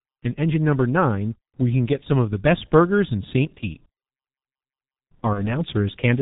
and Engine Number 9, where you can get some of the best burgers in St. Pete. Our announcer is Candice